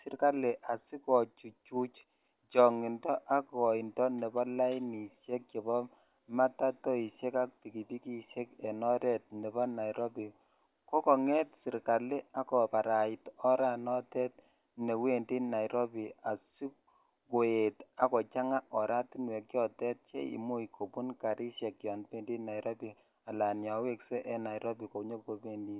serikali asikochuchuch chong'indo ak koindo chebo lainishek chebo matatoisiek ak pikipikisiek en oreet nebo Nairobi ko kong'et serikali ak kobarait oranotet newendi Nairobi asikoet ak kochang'a oratinwek chotet che imuch kobun karishek yoon bendi Nairobi alaan yoon wekse en Naiirobi konyokobendi